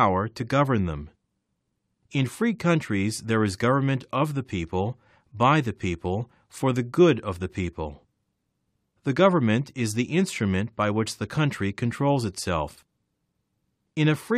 power to govern them. In free countries, there is government of the people, by the people, for the good of the people. The government is the instrument by which the country controls itself, in a free